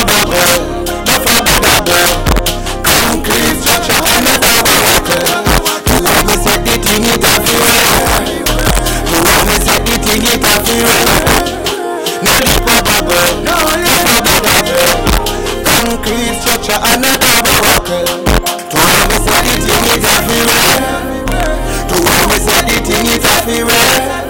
bubble, no fable double. Concrete structure, another one walker. To whom me set the thing it a fi To whom me set the thing it a fi No leap a bubble, no, no fable double Concrete structure another man wackle To whom me set the thing it a fi To whom me set the thing it a fi